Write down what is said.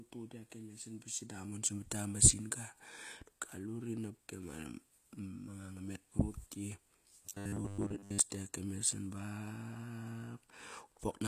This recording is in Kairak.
utuquda yak e mesan ba sida qamon samat tak ama sin-ga Kaluri, nopki ama, manga ngamet prut ki kaluri urit nges tiak e mesan ba but pok